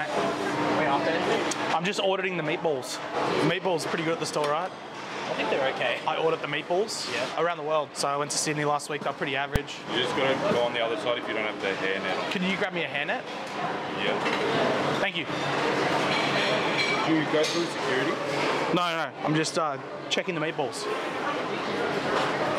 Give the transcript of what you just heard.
just ordering the meatballs. meatballs pretty good at the store, right? I think they're okay. I ordered the meatballs yeah. around the world. So I went to Sydney last week. They're pretty average. You just got to go on the other side if you don't have the hairnet on. Can you grab me a hairnet? Yeah. Thank you. Do you go through security? No, no. I'm just uh, checking the meatballs.